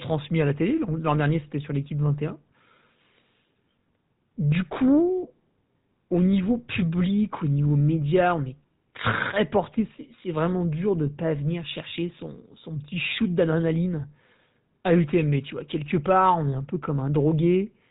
retransmis à la télé. L'an dernier, c'était sur l'équipe 21. Du coup, au niveau public, au niveau média, on est très porté. C'est vraiment dur de ne pas venir chercher son, petit shoot d'adrénaline à Mais Tu vois, quelque part, on est un peu comme un drogué